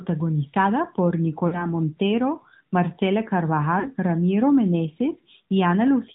protagonizada por Nicolás Montero, Marcela Carvajal, Ramiro Meneses y Ana Lucía